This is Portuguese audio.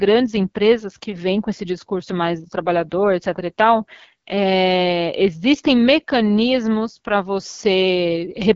grandes empresas que vêm com esse discurso mais do trabalhador, etc e tal, é, existem mecanismos para você